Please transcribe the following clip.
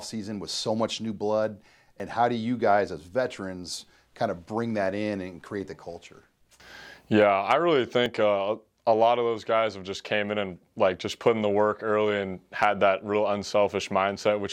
offseason with so much new blood? And how do you guys, as veterans, kind of bring that in and create the culture? Yeah, I really think. Uh, a lot of those guys have just came in and like just put in the work early and had that real unselfish mindset, which